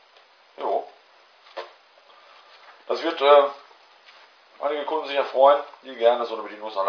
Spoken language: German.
Jo. Das wird äh, einige Kunden sich freuen, die gerne so eine Bedienungsanleitung